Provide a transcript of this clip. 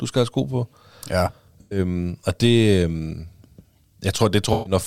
du skal have sko på. Ja. Øhm, og det, øhm, jeg tror, det tror når